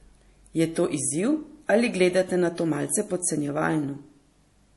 Je to izziv ali gledate na to malce podcenjevalno?